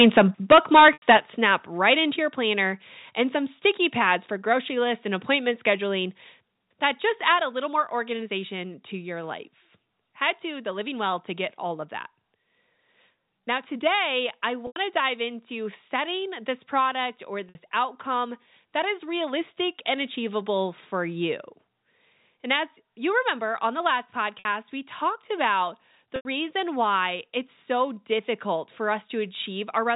some bookmarks that snap right into your planner and some sticky pads for grocery lists and appointment scheduling that just add a little more organization to your life. Head to the Living Well to get all of that. Now, today, I want to dive into setting this product or this outcome that is realistic and achievable for you. And as you remember on the last podcast, we talked about the reason why it's so difficult for us to achieve our